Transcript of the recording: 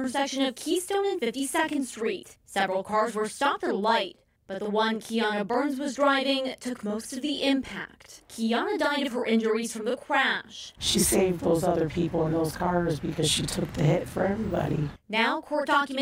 intersection of Keystone and 52nd Street. Several cars were stopped at a light, but the one Kiana Burns was driving took most of the impact. Kiana died of her injuries from the crash. She saved those other people in those cars because she took the hit for everybody. Now, court documents